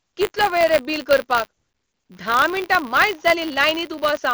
कितलो वेळ रे बील करपाक. धा मिण्टां मायज जालीं लायनींत उबो आसा